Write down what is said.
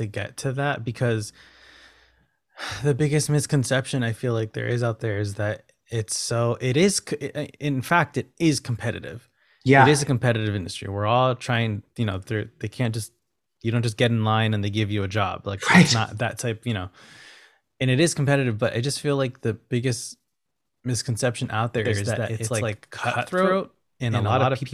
get to that because the biggest misconception I feel like there is out there is that it's so, it is, uh, in fact, it is competitive yeah it is a competitive industry we're all trying you know they can't just you don't just get in line and they give you a job like right. it's not that type you know and it is competitive but i just feel like the biggest misconception out there is that it's like cutthroat and a lot of people